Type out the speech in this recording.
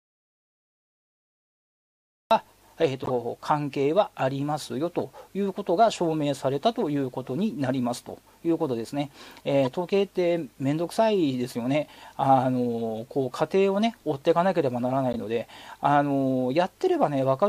が、えーと、関係はありますよということが証明されたということになりますということですね。えー、統計ってめんどくさいですよね。あのこう過程をね追っていかなければならないので、あのやってればね分か